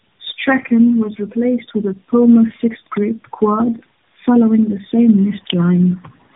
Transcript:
Strachan was replaced with a Poma fixed-grip quad following the same lift line.